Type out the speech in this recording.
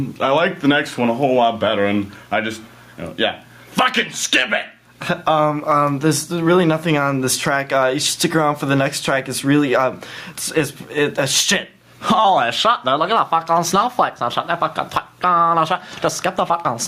I like the next one a whole lot better, and I just, you know, yeah. Fucking skip it! Um, um, there's really nothing on this track. Uh, you should stick around for the next track. It's really, um, it's, it's, it's, uh, shit. Holy shut though. look at the fucking snowflakes and shit. that fucking twat and shut. Just skip the fucking